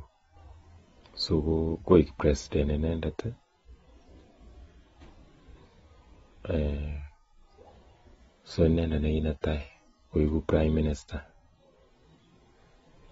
Uhuru koek President inendet ih so inendet nekitai koeku prime minister